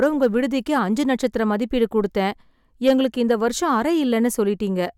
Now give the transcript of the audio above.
உங்க விடுதிக்கு அஞ்சு நட்சத்திர மதிப்பீடு கொடுத்தேன், எங்களுக்கு இந்த வருஷம் அறை இல்லைனு சொல்லிட்டீங்க.